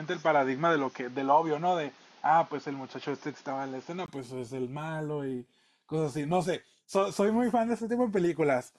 el paradigma de lo que, del obvio, ¿no? De, ah, pues el muchacho este que estaba en la escena, pues es el malo y cosas así. No sé, so- soy muy fan de este tipo de películas.